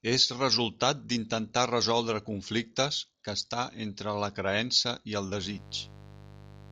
És resultat d'intentar resoldre conflictes que està entre la creença i el desig.